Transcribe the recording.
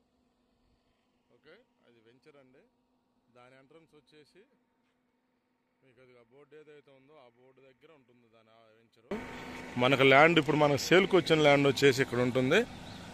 okay అది venture అండి దాని ఎంట్రన్స్ వచ్చేసి మీకు అది ఆ బోర్డు ఏదైతే ఉందో ఆ బోర్డు దగ్గర ఉంటుంది దాని వెంచరు మనకు ల్యాండ్ ఇప్పుడు మనకు సేల్కి వచ్చిన ల్యాండ్ వచ్చేసి ఇక్కడ ఉంటుంది